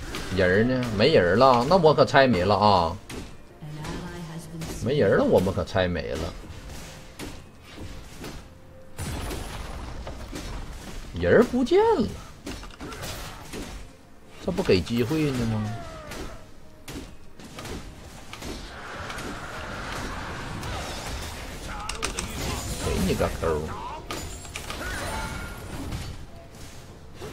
人呢？没人了，那我可猜没了啊。没人了，我们可拆没了。人儿不见了，这不给机会呢吗？给你个勾！